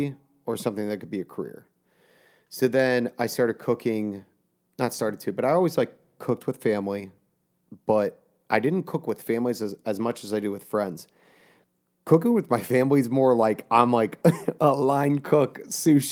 or something that could be a career? So then I started cooking, not started to, but I always like cooked with family, but I didn't cook with families as, as much as I do with friends. Cooking with my family is more like I'm like a line cook, sous